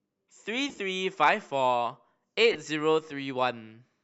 three three five four eight zero three one